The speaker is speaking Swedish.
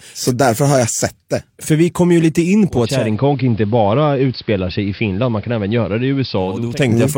Så därför har jag sett det. För vi kom ju lite in på att kärringkonk inte bara utspelar sig i Finland, man kan även göra det i USA. Och då tänkte mm. jag